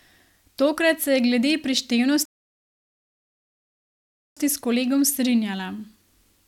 Tokrat se je glede prištevnosti s kolegom strinjala.